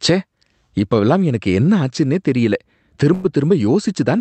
ச்சே, இப்பவெல்லாம் எனக்கு என்னாச்சுனே தெரியல, திரும்பத்திரும்ப யோசிச்சு தான்